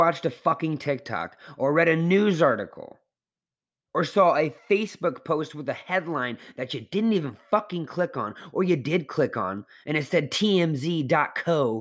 watched a fucking TikTok or read a news article or saw a Facebook post with a headline that you didn't even fucking click on or you did click on and it said tmz.co.us